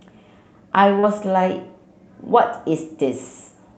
I was like what is this